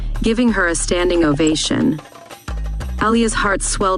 giving her a standing ovation. Alyah's heart swelled